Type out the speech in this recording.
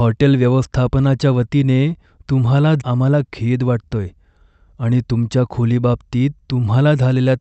hotel व्यवस्थापनाच्या वतीने, तुम्हाला आम्हाला खेद वाटतोय आणि तुमच्या खोलीबाबतीत तुम्हाला झालेल्या